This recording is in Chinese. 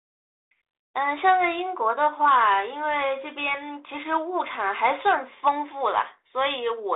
嗯，像在英国的话，因为这边其实物产还算丰富了，所以我